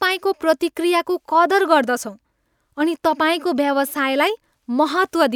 तपाईँको प्रतिक्रियाको कदर गर्दछौँ अनि तपाईँको व्यवसायलाई महत्त्व